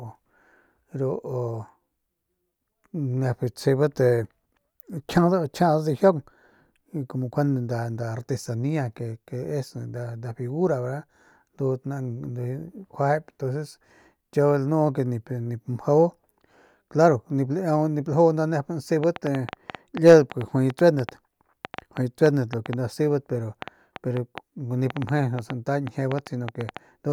ru nep tsjebat kjiadat jiaung como juande nda artesania ke ke es nda figura ndudat naamp ndujuky kjuajayp entonces kiau lanu ke nip mjau claro nip laiau nda nep nsebat liedat purke juay tsuendat tsuendat lu ke nda sebat pero nip mje biu santa ñjie si no ke